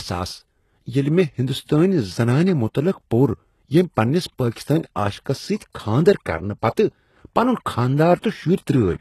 احساس ییٚلہ مےٚ ہندوستانۍ زنانہ متعلق پور ییٚمہ پنِنس پاکستٲنۍ عاشقس سۭتۍ کھاندر کرنہٕ خٲطرٕ پنٗن خانہ دار تہٕ شُرۍ ترٲوۍ ۔